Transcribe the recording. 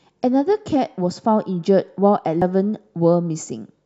another cat was found injured while at seven were missing